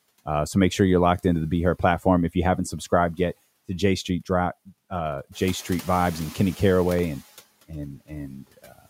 Uh, so make sure you're locked into the Be Heard platform. If you haven't subscribed yet to J Street Dri- uh, J Street Vibes and Kenny Caraway and and and uh,